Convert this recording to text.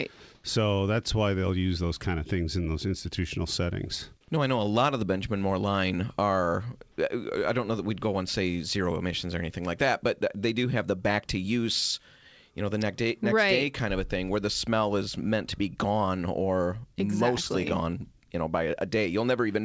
So that's why they'll use those kind of things in those institutional settings. No, I know a lot of the Benjamin Moore line are. Uh, I don't know that we'd go and say zero emissions or anything like that, but they do have the back to use. You know, the next day, next right. day kind of a thing where the smell is meant to be gone or exactly. mostly gone you know by a day you'll never even